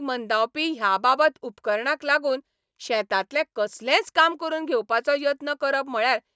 मंदावपी ह्या बाबत उपकरणांक लागून शेतांतलें कसलेंच काम करून घेवपाचो यत्न करप म्हळ्यार